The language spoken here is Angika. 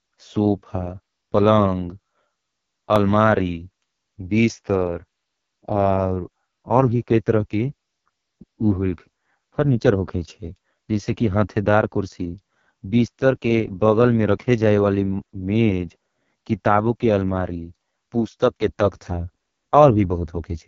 सोफ़ा, पलंग, अलमारी, बीस्तर और और भी कई तरह के फर्णीचर होगे जैसे कि हंतेदार कुरसी, बीस्तर के बगल में रखे जाएवाली मेज, कितावों के अलमारी, पूस्तक के तकथा और भी बहुत होगे जैसे।